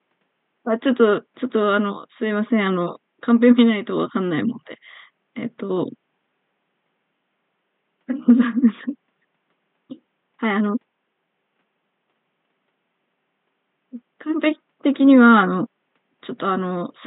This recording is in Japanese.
あ、ちょっと、ちょっと、あの、すいません、あの、カンペ見ないとわかんないもんで。えっと、はい、あの、完璧的には、あの、ちょっとあの、数